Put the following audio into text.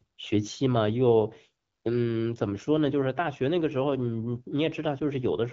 学期嘛，又，嗯，怎么说呢？就是大学那个时候，你你也知道，就是有的时